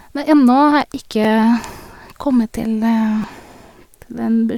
Men ennå har har jeg ikke kommet til til en